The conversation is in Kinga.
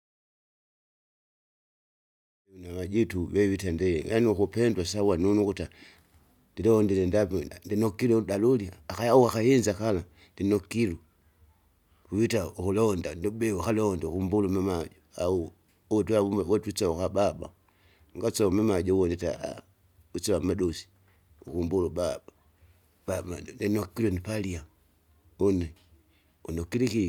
Ukupendwa, eeh! navajitu vevite nde yaani wakupendwa sawa nunu ukuta! ndilondile indamwina ndinokilo dalulya akayau akahinza kala ndinokilwe, uwita ukulonda ndubi ukalonda ukumbula unumaja au uvu twavume votwise ukababa. Ungasove mumaji uvu ndita usova amadusi ukumbula ubaba, vamwana ndinokirwe nupalia une, uno kilikiki